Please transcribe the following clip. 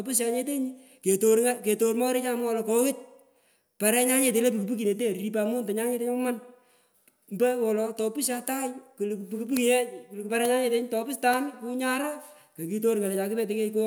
topushai nyetenyu ketor morichai mwoghoi lo koghoch parenyan nyeto le puki pukineto ripan montunyan nyetu nyoman mpowolo topusha tai kuluku puki pukinya kuluku parenya nyetenyi topustan kunyara kokiton ngalechai kupetoi